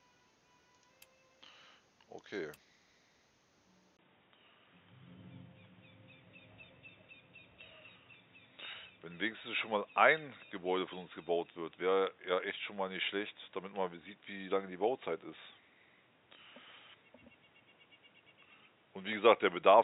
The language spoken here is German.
Okay. Wenn wenigstens schon mal ein Gebäude von uns gebaut wird, wäre ja echt schon mal nicht schlecht, damit man sieht, wie lange die Bauzeit ist. Und wie gesagt, der Bedarf